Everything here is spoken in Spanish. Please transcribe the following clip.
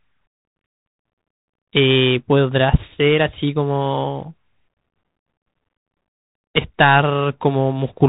eh, podrá ser así como estar como musculoso,